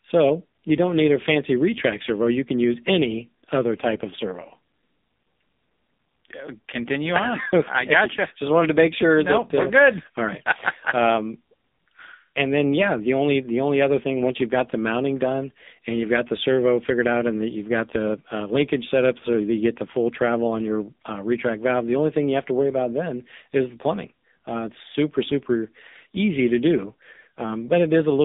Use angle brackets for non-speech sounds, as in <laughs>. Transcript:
so you don't need a fancy retract servo. You can use any other type of servo. Uh, continue on. <laughs> okay. I gotcha. Just wanted to make sure nope, that uh, we're good. All right. Um, and then yeah, the only the only other thing once you've got the mounting done and you've got the servo figured out and that you've got the uh, linkage set up so you get the full travel on your uh, retract valve, the only thing you have to worry about then is the plumbing. Uh, it's super, super easy to do. Um, but it is a little